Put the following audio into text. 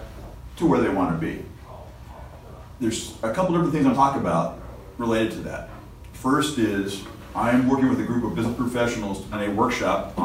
to where they want to be. There's a couple different things I'm talk about related to that. First is I'm working with a group of business professionals to a workshop